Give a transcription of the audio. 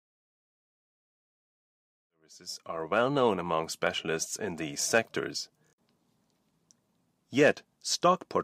online promotion of products and services are well known among specialists in these sectors. Yet, stock